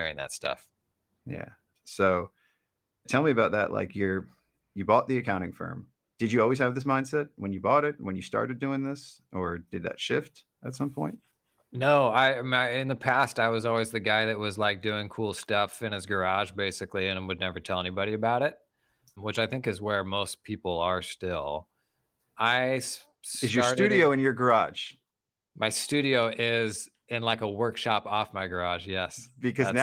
that stuff. Yeah. So tell me about that like you're you bought the accounting firm did you always have this mindset when you bought it, when you started doing this, or did that shift at some point? No, I my, in the past I was always the guy that was like doing cool stuff in his garage basically and would never tell anybody about it, which I think is where most people are still. I Is your studio in, in your garage? My studio is in like a workshop off my garage. Yes. Because now